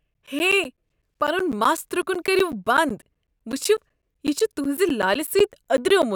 ہے! پنُن مس ترُکُن كٔریو بنٛد۔ وٕچِھو، یہِ چھُ تُہنٛزِ لالہٕ سٕتۍ ادریٛومت۔